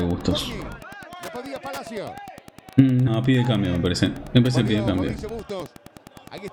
Bustos. No podía Palacio. Mm, no, pide cambio, me parece. Me parece que pide cambio. Ahí